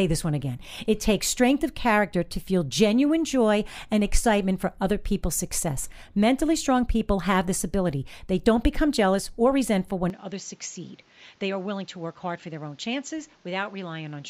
this one again. It takes strength of character to feel genuine joy and excitement for other people's success. Mentally strong people have this ability. They don't become jealous or resentful when others succeed. They are willing to work hard for their own chances without relying on